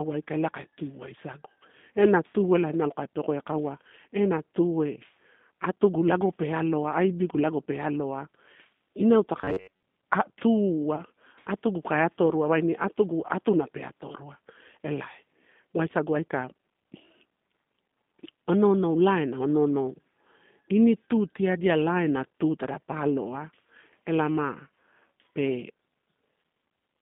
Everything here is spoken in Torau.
kuwa aika ela ka tu uwa sagu. Ena tu ela nalokai pekoia kaua, ena tu e atugu lago pe aloa, aibigu lago pealoa, inau takae tu uwa atugu kai atorua waini atugu atuna pe atorua elai waisagu aika. A ono onou elaina ono ono, ini tu tiadi ai la ana tu tara paloa, elama pe